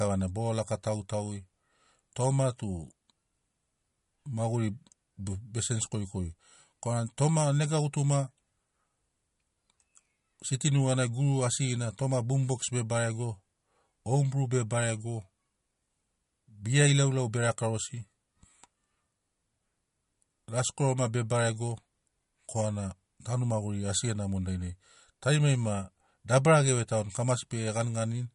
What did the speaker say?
kavana boro laka tagu tagu toma tu maguri be be sensi korikori korana toma nega gutuma siti nuganai guru asigina toma bumboks be barego oumbru be barego bia ilauilau be lakarosi raskoro maki be barego korana tanu maguriri asi ge namoni dainai tarimarima dabara geve tauni kamasi bege ganiganini.